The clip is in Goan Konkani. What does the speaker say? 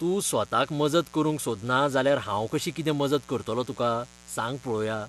तूं स्वताक मजत करूंक सोदना जाल्यार हांव कशी कितें मजत करतलों तुका, सांग पळोवया?